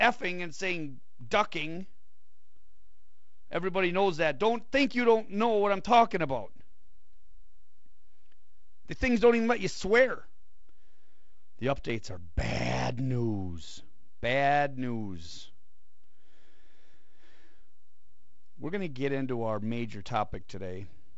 effing and saying ducking. Everybody knows that. Don't think you don't know what I'm talking about. The things don't even let you swear. The updates are bad news. Bad news. We're going to get into our major topic today